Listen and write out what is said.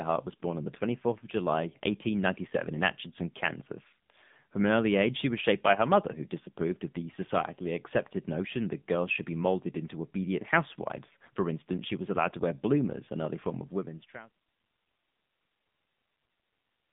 Earhart was born on the 24th of July, 1897, in Atchison, Kansas. From an early age, she was shaped by her mother, who disapproved of the societally accepted notion that girls should be moulded into obedient housewives. For instance, she was allowed to wear bloomers, an early form of women's trousers, and relished the freedom that other girls didn't have at the